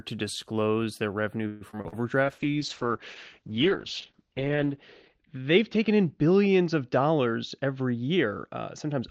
to disclose their revenue from overdraft fees for years. And they've taken in billions of dollars every year, uh, sometimes